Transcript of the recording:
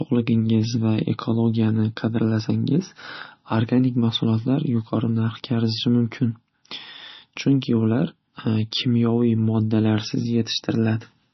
sog'ligingiz va ekologiyani qadrlasangiz organik mahsulotlar yuqori narxga arzishi mumkin. Chunki ular kimyoviy moddalarsiz yetishtiriladi.